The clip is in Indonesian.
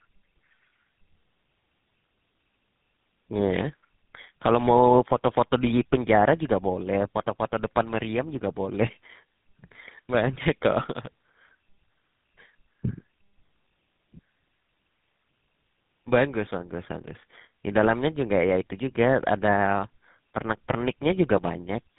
Iya. Kalau mau foto-foto di penjara juga boleh, foto-foto depan meriam juga boleh. Banyak kok. Bagus, bagus, bagus. Di dalamnya juga ya itu juga ada pernak-perniknya juga banyak